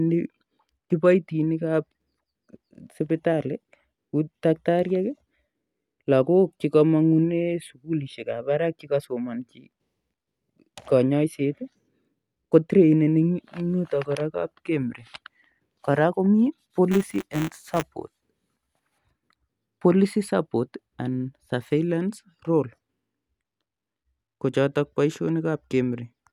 kiboitinik ap spitalii ak lakok chesomonchin kanyoiset